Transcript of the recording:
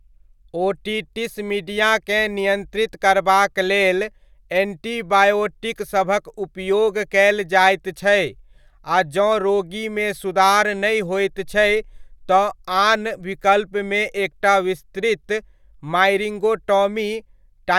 otitis मीडियाकेँ नियन्त्रित करबाक लेल एंटीबायोटिक सभक उपयोग कयल जाइत छै आ जँ रोगीमे सुधार नहि होइत छै तऽ आन विकल्पमे एकटा विस्तृत मायरिंगोटॉमी,